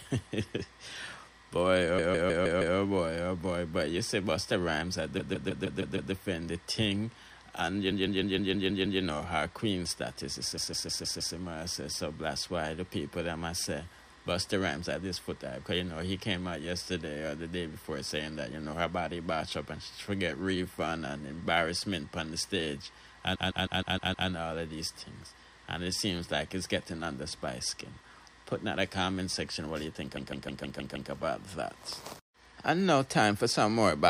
there. boy, oh boy, oh boy. But you see, Busta Rhymes had defend the thing, and you know her queen status is similar. So that's why the people that I say Busta Rhymes at this Foota Hype. Because, you know, he came out yesterday or the day before saying that, you know, her body bash up and she forget refund and embarrassment on the stage and all of these things. And it seems like it's getting under Spice skin. Put in the comment section what do you think about that. And now time for some more